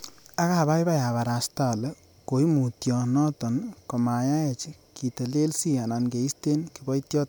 Ak abaibai abarasta ale koimutyo noton komayaech kitelelsi ana keisto kiboitiot